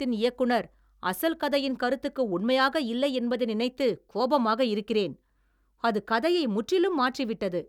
இயக்குநர் அசல் கதையின் கருத்துக்கு உண்மையாக இல்லை என்பதை நினைத்து கோபமாக இருக்கிறேன். அது கதையை முற்றிலும் மாற்றிவிட்டது.